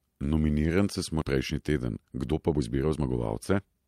Nominirance smo prejšnji teden, kdo pa bo izbiral zmagovalce?